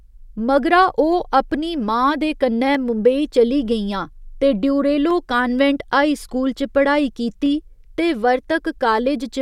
मगरा ओह्‌‌ अपनी मां दे कन्नै मुंबई चली गेइयां ते ड्यूरेलो कान्वेंट हाई स्कूल च पढ़ाई कीती ते वर्तक कालेज च